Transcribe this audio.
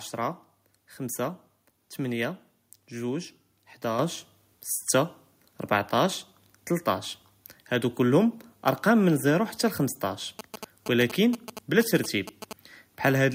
עשרה, חמסה, תמאניה, גוג, חדאש, סתה, רבעטאש, תלטאש, האדו כלהמ אקרים מן זירו חתא חמסטאש ולקן בלא תרטיב, כחאל האד